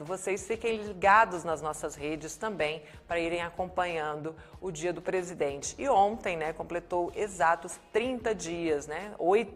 vocês. Fiquem ligados nas nossas redes também para irem acompanhando o dia do presidente. E ontem, né, completou exatos 30 dias, né? 8